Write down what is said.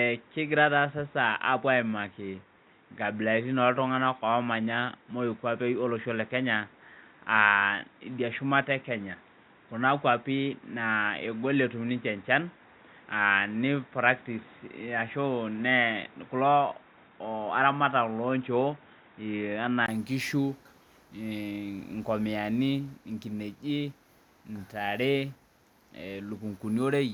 Kigira taa sasa apuo aimaki inkabilaritin oltung'anak omonya moikwapei olosho le Kenya, ah idia shumata e Kenya. Kuna kwapi naa egol etum inche enchan, ni practice ashu kulo aramata lonchoo, anaa nkishu, inkomiyani, inkineji, intare, lukunkuni oreyu,